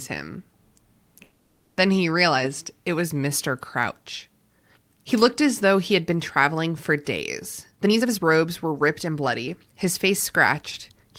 him. Then he realized it was Mr. Crouch. He looked as though he had been traveling for days. The knees of his robes were ripped and bloody, his face scratched.